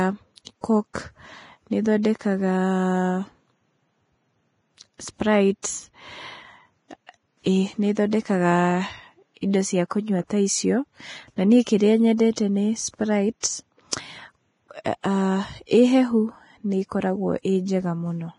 Coke, ĩthondekaga Sprite, ĩĩ nĩ ĩthondekaga indo cia kũnyua ta icio, na niĩ kĩrĩa nyendete nĩ Sprite, ĩ hehu nĩ ĩkoragwo ĩ njega mũno.